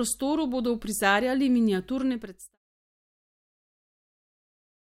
prostoru bodo uprizarjali miniaturne predstave, letošnja programska novost pa